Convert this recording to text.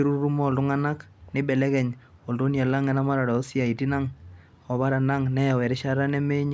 nkitutumo ooltung'anak neibelekeny oltonia lang, eramatare oosiatin ang, oo paran ang, neyau erishata